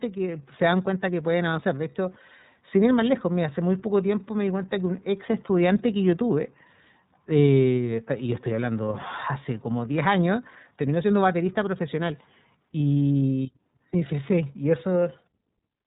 que se dan cuenta que pueden avanzar. De hecho, sin ir más lejos, mira, hace muy poco tiempo me di cuenta que un ex estudiante que yo tuve, eh, está- y yo estoy hablando hace como 10 años, terminó siendo baterista profesional. Y sí, sí, sí, y eso,